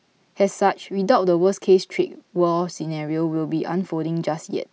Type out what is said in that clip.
as such we doubt the worst case trade war scenario will be unfolding just yet